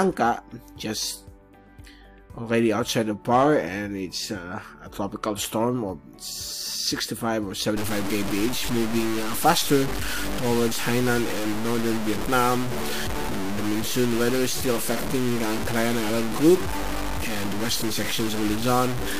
Nangka just already outside the PAR, and it's uh, a tropical storm of 65 or 75 kph moving uh, faster towards Hainan and northern Vietnam. The monsoon weather is still affecting uh, Kalayaan Island Group and the western sections of Luzon